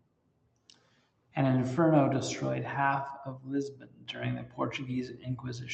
An inferno destroyed half of Lisbon during the Portuguese inquisition.